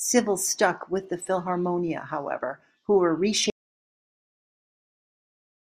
Civil stuck with the Philharmonia however, who were reshaping